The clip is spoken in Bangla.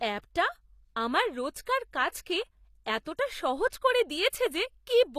অ্যাপটা আমার রোজকার কাজকে এতটা সহজ করে দিয়েছে যে কি